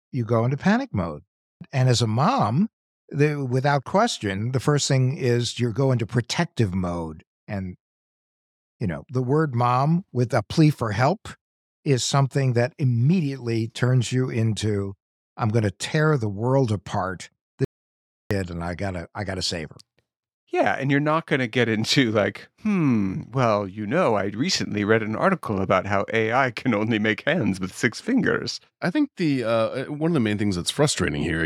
you go into panic mode. And as a mom, the, without question, the first thing is you go into protective mode. And, you know, the word mom with a plea for help is something that immediately turns you into, I'm going to tear the world apart. This kid and I got to, I got to save her. Yeah, and you're not going to get into like, hmm, well, you know, I recently read an article about how AI can only make hands with six fingers. I think the uh, uh, one of the main things that's frustrating here